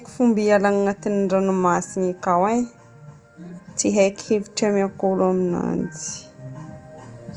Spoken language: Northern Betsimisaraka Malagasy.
ny fomba ialagna ao agnatin'ny ranomasina akao e. Tsy haiko hevitra ameko olo aminanjy